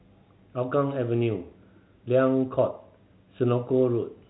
Hougang Avenue Liang Court Senoko Road